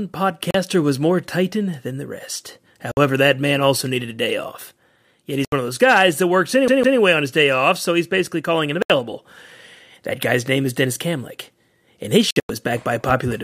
podcaster was more titan than the rest. However, that man also needed a day off. Yet he's one of those guys that works anyway on his day off, so he's basically calling in available. That guy's name is Dennis Kamlick, and his show is backed by popular